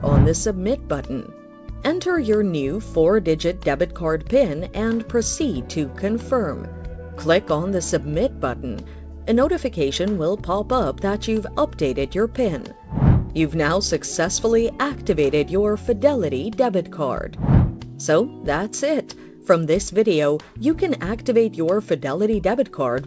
on the Submit button. Enter your new four digit debit card PIN and proceed to confirm. Click on the Submit button. A notification will pop up that you've updated your PIN. You've now successfully activated your Fidelity debit card. So that's it. From this video, you can activate your Fidelity debit card